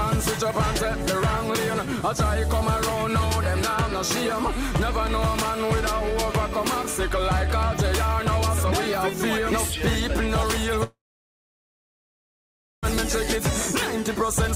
man, switch up and take the wrong lane. I try come around now, them now no shame. Never know a man without overcome obstacle like RJR now. So we are fame. No people no real when me check it. 90%